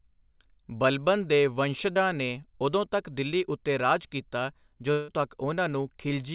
ਬਲਬਨ ਦੇ ਵੰਸ਼ਜਾਂ ਨੇ ਉਦੋਂ ਤੱਕ ਦਿੱਲੀ ਉੱਤੇ ਰਾਜ ਕੀਤਾ ਜਦੋਂ ਤੱਕ ਉਨ੍ਹਾਂ ਨੂੰ ਖਿਲਜੀਆਂ